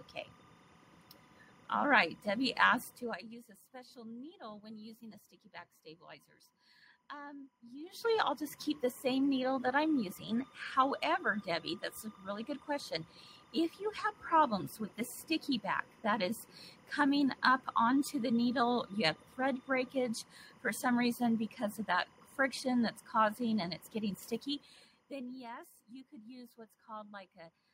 All right, Debbie asked, do I use a special needle when using the sticky back stabilizers? Um, usually I'll just keep the same needle that I'm using. However, Debbie, that's a really good question. If you have problems with the sticky back that is coming up onto the needle, you have thread breakage for some reason because of that friction that's causing and it's getting sticky, then yes, you could use what's called like a